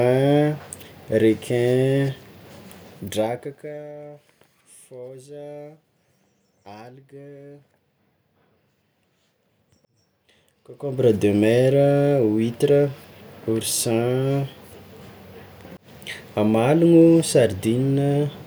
dauphin, requin, drakaka, fôza, algue, concombre de mer, huitre, oursin, amalogno, sardine,